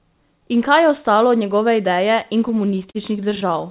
In kaj je ostalo od njegove ideje in komunističnih držav?